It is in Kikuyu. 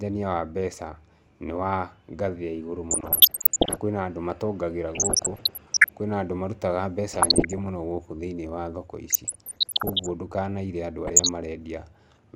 wa mbeca nĩ wa ngathĩ ya igũrũ mũno na kwĩna na andũ matongagĩra gũkũ, kwĩ na andũ marutaga mbeca nyingĩ mũno thĩinĩ wa thoko ici. koguo ndũkanaire andũ arĩa marendia